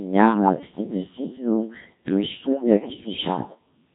Jahre ist die Besiedlung durch Funde gesichert.